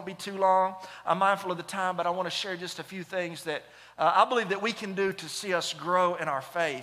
be too long. I'm mindful of the time, but I want to share just a few things that uh, I believe that we can do to see us grow in our faith